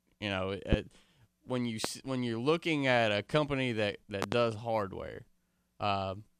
you know, at, when you when you're looking at a company that that does hardware, um,